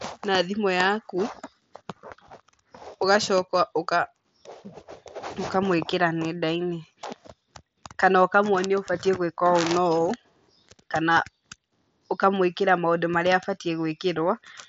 na thimũ yaku, ũgacoka ũka ũkamwĩkĩra nenda-inĩ, kana ũkamuonia ũbatiĩ gũĩka ũũ na ũũ, kana ũkamũĩkĩra maũndũ marĩa abatiĩ gũĩkĩrwo